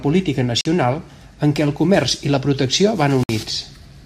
política nacional en què el comerç i la protecció van units.